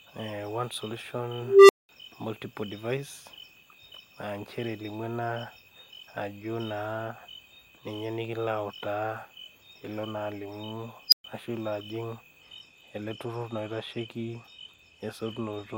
one solution, multiple device anchere elimu ena ajo naa ninye nikilo autaa piilo naa alimu ashu ilo ajing ele turrur naa oitasheki esotunoto